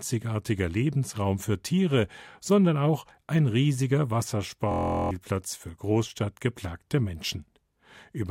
einzigartiger Lebensraum für Tiere, sondern auch ein riesiger Wassersportspielplatz für großstadtgeplagte Menschen. Über